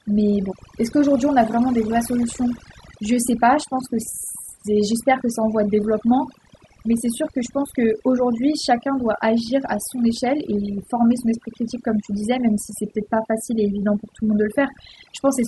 Mais bon, est-ce qu'aujourd'hui on a vraiment des vraies solutions? Je sais pas, je pense que c'est, j'espère que ça en voie de développement, mais c'est sûr que je pense qu'aujourd'hui chacun doit agir à son échelle et former son esprit critique comme tu disais, même si c'est peut-être pas facile et évident pour tout le monde de le faire. Je pense que c'est